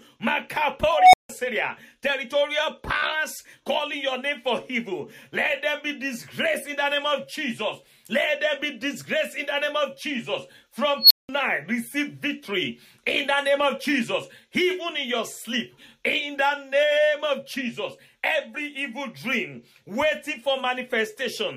Makaporika Syria, territorial powers calling your name for evil. Let them be disgraced in the name of Jesus. Let them be disgraced in the name of Jesus. From tonight, receive victory in the name of Jesus. Even in your sleep, in the name of Jesus. Every evil dream waiting for manifestation,